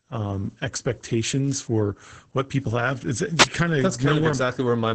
um, expectations for what people have. Is it, you kind of that's kind of exactly where my